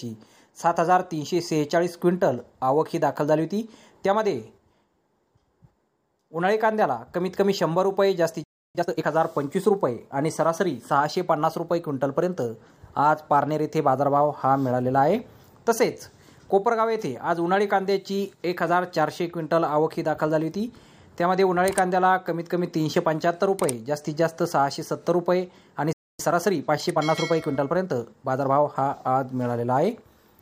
सात हजार तीनशे सेहेचाळीस क्विंटल आवक ही दाखल झाली होती त्यामध्ये उन्हाळी कांद्याला कमीत कमी शंभर रुपये जास्तीत जास्त एक हजार पंचवीस रुपये आणि सरासरी सहाशे पन्नास रुपये क्विंटलपर्यंत आज पारनेर येथे बाजारभाव हा मिळालेला आहे तसेच कोपरगाव येथे आज उन्हाळी कांद्याची एक हजार चारशे क्विंटल आवक ही दाखल झाली होती त्यामध्ये उन्हाळी कांद्याला कमीत कमी तीनशे पंच्याहत्तर रुपये जास्तीत जास्त सहाशे सत्तर रुपये आणि सरासरी पाचशे पन्नास रुपये क्विंटलपर्यंत बाजारभाव हा आज मिळालेला आहे